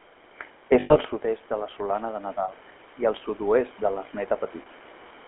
És al sud-est de la Solana de Nadal i al sud-oest de l'Arner de Petit.